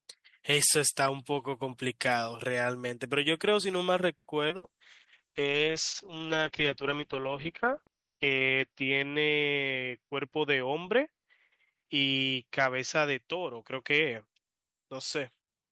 Eso está un poco complicado realmente, pero yo creo, si no mal recuerdo, es una criatura mitológica que tiene cuerpo de hombre y cabeza de toro, creo que es. No sé.